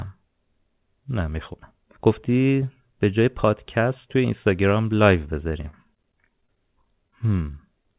نه گفتی به جای پادکست توی اینستاگرام لایو بذاریم هم. و